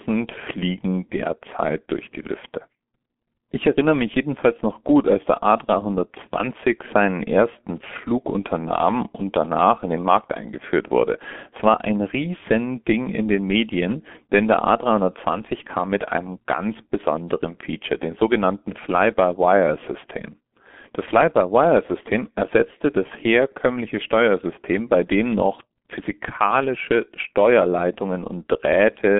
fliegen derzeit durch die Lüfte. Ich erinnere mich jedenfalls noch gut, als der A320 seinen ersten Flug unternahm und danach in den Markt eingeführt wurde. Es war ein riesen Ding in den Medien, denn der A320 kam mit einem ganz besonderen Feature, dem sogenannten Fly-by-Wire-System. Das Fly-by-Wire-System ersetzte das herkömmliche Steuersystem, bei dem noch physikalische Steuerleitungen und Drähte,